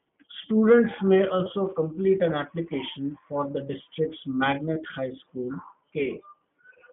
Students may also complete an application for the district's magnet high school, Kerr.